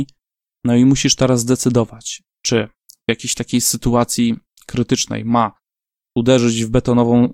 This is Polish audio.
no i musisz teraz zdecydować, czy w jakiejś takiej sytuacji krytycznej ma uderzyć w betonową